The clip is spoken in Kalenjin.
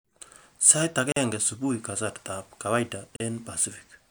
Sait agenge subui kasarta ab kawaida eng Pasifiki